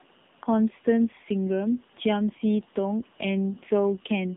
Constance Singam Chiam See Tong and Zhou Can